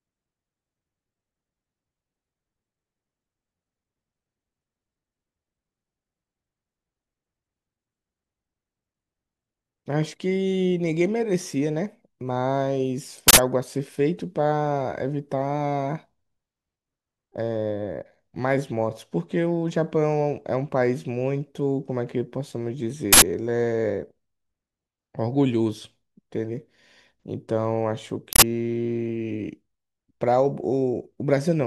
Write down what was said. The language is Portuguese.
Acho que ninguém merecia, né? Mas foi algo a ser feito para evitar eh, mais mortes, porque o Japão é um país muito, como é que possamos dizer, ele é orgulhoso, entende? Então acho que para o, o, o Brasil